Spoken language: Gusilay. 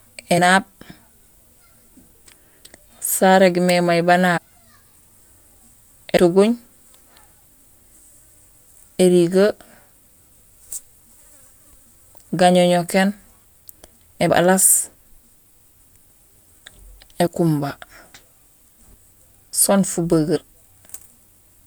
énaab. Sarégmé banaab: étuguñ, érigee, gañoñokéén, ébalaas, ékumba soon fubageer